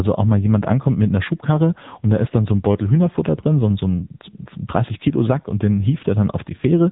also auch mal jemand ankommt mit einer Schubkarre und da ist dann so ein Beutel Hühnerfutter drin, so ein, so ein 30 Kilo Sack und den hieft er dann auf die Fähre